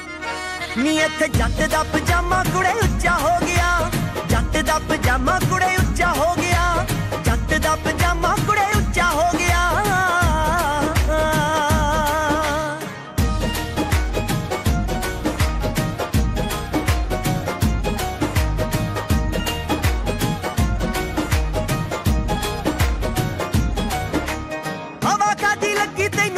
ਨੀ ਇੱਥੇ ਜੱਟ ਦਾ ਪਜਾਮਾ ਕੁੜੇ ਉੱਚਾ ਹੋ ਗਿਆ